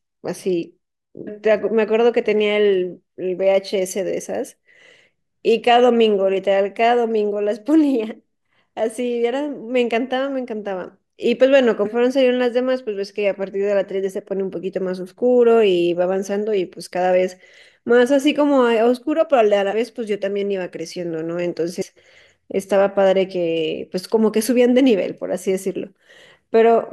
Así, yo te acu- me acuerdo que tenía el, el VHS de esas y cada domingo, literal, cada domingo las ponía. Así, era, me encantaba, me encantaba. Y pues bueno, conforme fueron saliendo las demás, pues ves que a partir de la tres d se pone un poquito más oscuro y va avanzando y pues cada vez más así como a- oscuro, pero a la, vez pues yo también iba creciendo, ¿no? Entonces estaba padre que pues como que subían de nivel, por así decirlo. Pero